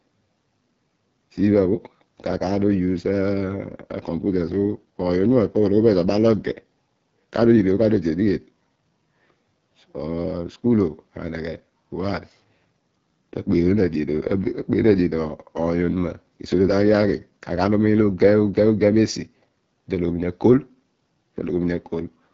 siibhabhõ. kaar kaar no use ta computer so oiy onuma ko ologonio mezo obal oge kana odi edighem? Aschool õ andghe. na kpeerom adien oiy onuna kesi kesi lo odi aghi kaar lo uge odi ta twem aniin akol. ta loghem ni akol